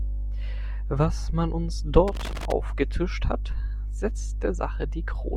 Was man uns dort aufgetischt hat, setzt der Sache die Krone